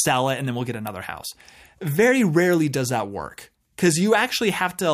sell it and then we'll get another house. Very rarely does that work because you actually have to